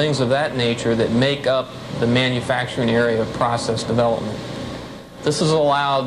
things of that nature that make up the manufacturing area of process development. This has allowed